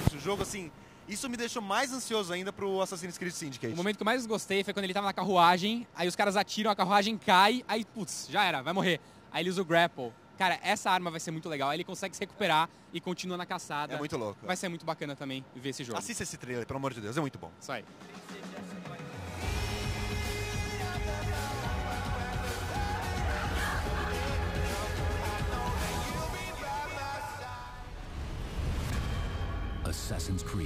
durante o jogo, assim, isso me deixou mais ansioso ainda pro Assassin's Creed Syndicate. O momento que eu mais gostei foi quando ele tava na carruagem, aí os caras atiram, a carruagem cai, aí, putz, já era, vai morrer. Aí ele usa o grapple. Cara, essa arma vai ser muito legal. Ele consegue se recuperar e continua na caçada. É muito louco. Vai é. ser muito bacana também ver esse jogo. Assista esse trailer, pelo amor de Deus, é muito bom. Isso aí. Assassin's Creed